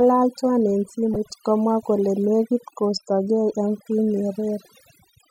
twan en simoit komwaa kole neegiit kostongei MV Nyerere.